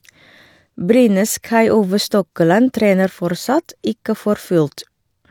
Brynes Kai-Ove Stokkeland trener fortsatt ikke for fullt.